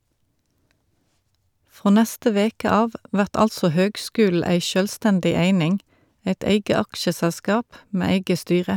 Frå neste veke av vert altså høgskulen ei sjølvstendig eining, eit eige aksjeselskap med eige styre.